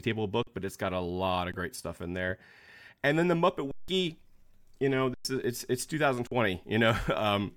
table book, but it's got a lot of great stuff in there. And then the Muppet Wiki you know this is it's it's 2020 you know um,